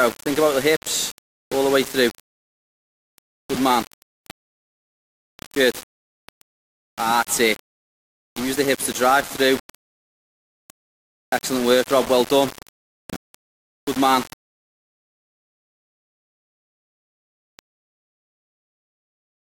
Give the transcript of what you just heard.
Think about the hips all the way through. Good man. Good. That's it. Use the hips to drive through. Excellent work, Rob. Well done. Good man.